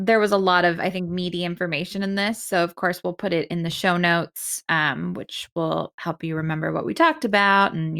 there was a lot of, I think, meaty information in this. So, of course, we'll put it in the show notes, um, which will help you remember what we talked about and